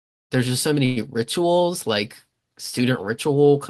um, there's just so many rituals, like student ritual kind